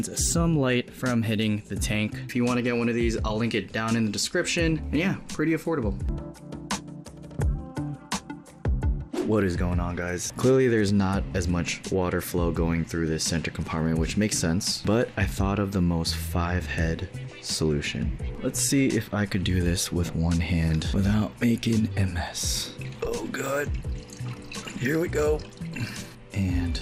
some light from hitting the tank. If you wanna get one of these, I'll link it down in the description. And yeah, pretty affordable. What is going on guys? Clearly there's not as much water flow going through this center compartment, which makes sense, but I thought of the most five head solution. Let's see if I could do this with one hand without making a mess. Oh god. Here we go. And